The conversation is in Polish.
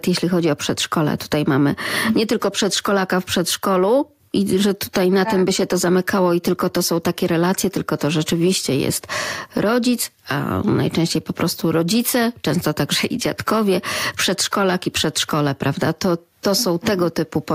jeśli chodzi o przedszkole. Tutaj mamy nie tylko przedszkolaka w przedszkolu, i że tutaj na tak. tym by się to zamykało i tylko to są takie relacje, tylko to rzeczywiście jest rodzic, a najczęściej po prostu rodzice, często także i dziadkowie, przedszkolak i przedszkole, prawda? To to są tego typu